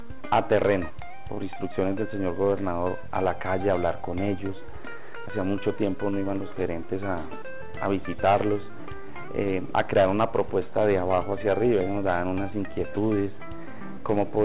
a terreno, por instrucciones del señor gobernador, a la calle a hablar con ellos. Hacía mucho tiempo no iban los gerentes a, visitarlos, eh, a crear una propuesta de abajo hacia arriba. nos daban unas inquietudes, cómo